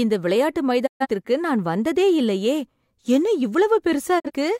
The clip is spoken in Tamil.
இந்த விளையாட்டு மைதானத்திற்கு நான் வந்ததே இல்லையே, என்ன இவ்வளவு பெருசா இருக்கு.